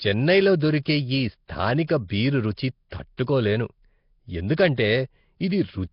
చెన్నైలో దొరికే ఈ స్థానిక బీర్ రుచి తట్టుకోలేను ఎందుకంటే ఇది